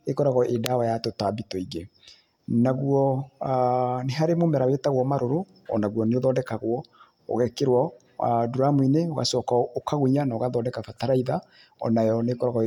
ĩkoragwo ĩĩ ndawa ya tũtambi tũingĩ. Naguo nĩ harĩ mũmera wĩtagwo marũrũ onaguo nĩ ũthondekagwo ũgekĩrwo nduramuinĩ ũgacoka ũkagunya na ũgathondeka bataraitha, onayo nĩ ĩkoragwo